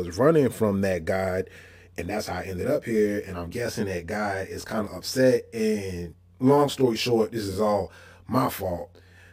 was running from that God, and that's how I ended up here. And I'm guessing that God is kind of upset. And long story short, this is all my fault,